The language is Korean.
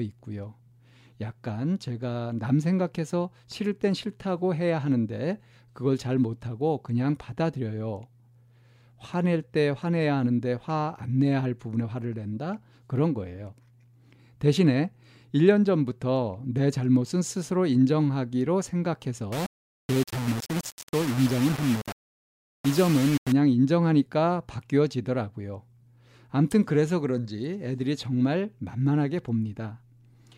있고요. 약간 제가 남 생각해서 싫을 땐 싫다고 해야 하는데 그걸 잘 못하고 그냥 받아들여요. 화낼 때 화내야 하는데 화 안 내야 할 부분에 화를 낸다? 그런 거예요. 대신에 1년 전부터 내 잘못은 스스로 인정하기로 생각해서 제 잘못은 스스로 인정은 합니다. 이 점은 그냥 인정하니까 바뀌어지더라고요. 암튼 그래서 그런지 애들이 정말 만만하게 봅니다.